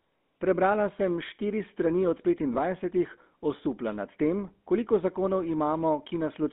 Prebrala sem štiri strani od petindvajsetih, osupla nad tem, koliko zakonov imamo, ki nas